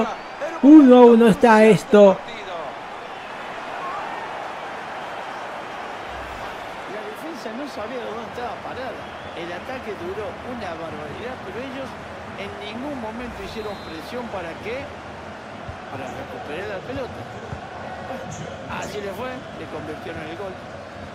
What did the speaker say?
1 a 1 está esto la defensa no sabía dónde estaba parada el ataque duró una barbaridad pero ellos en ningún momento hicieron presión para que le fue, le convirtieron el gol.